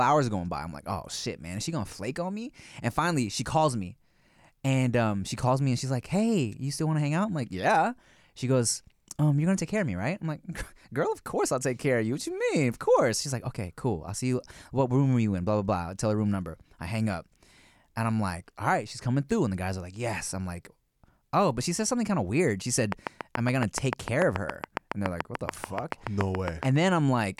hours going by. I'm like, oh shit, man. Is she going to flake on me? And finally, she calls me. And um, she calls me and she's like, hey, you still want to hang out? I'm like, yeah. She goes, um, you're gonna take care of me, right? I'm like, girl, of course I'll take care of you. What you mean? Of course. She's like, okay, cool. I'll see you. What room are you in? Blah blah blah. I tell her room number. I hang up, and I'm like, all right, she's coming through. And the guys are like, yes. I'm like, oh, but she said something kind of weird. She said, am I gonna take care of her? And they're like, what the fuck? No way. And then I'm like,